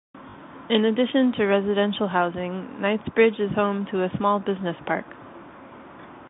In addition to residential housing, Knightsbridge is home to a small business park.